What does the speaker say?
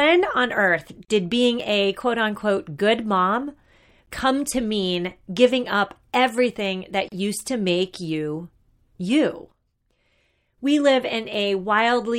When on earth did being a quote unquote good mom come to mean giving up everything that used to make you you? We live in a wildly